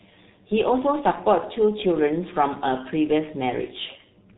he also support two children from a previous marriage